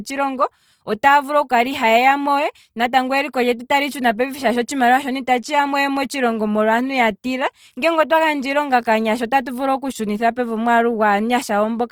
yomotshilongo, otaa vulu oku kala iha yeyamo we, natango eliko lyotshilongo tali tshuna pevi, shaashi otshimaliwa shono ita tshiyamo we motshilongo molwa aantu ya tila, ngeenge otwa gandja iilonga kaanyasha otatu vulu oku tshunitha pevi omwaalu gwaanyasha mboka